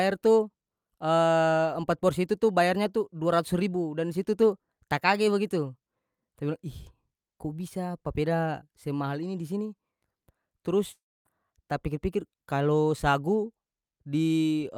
bayar tu empat porsi itu tu bayarnya tu dua ratus ribu dan di situ tu takage bagitu ta bilang ih ko bisa papeda semahal ini di sini turus ta pikir-pikir kalo sagu di